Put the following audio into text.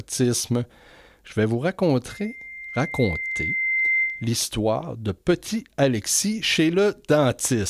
autisme. Je vais vous raconter, raconter l'histoire de petit Alexis chez le dentiste.